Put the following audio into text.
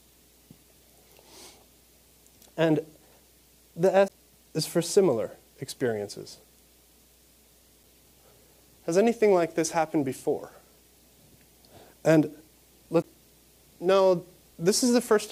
And the S is for similar experiences. Has anything like this happened before? And let's no, this is the first